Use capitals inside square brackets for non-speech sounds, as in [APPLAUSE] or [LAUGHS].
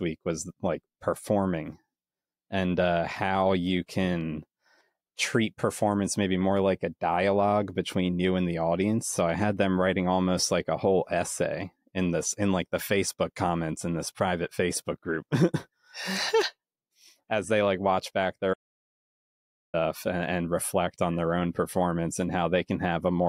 week was like performing and uh, how you can treat performance maybe more like a dialogue between you and the audience. So I had them writing almost like a whole essay in this in like the Facebook comments in this private Facebook group. [LAUGHS] As they like watch back their stuff and, and reflect on their own performance and how they can have a more